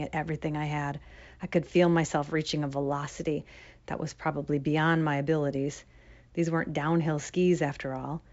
it everything I had. I could feel myself reaching a velocity that was probably beyond my abilities. These weren't downhill skis, after all.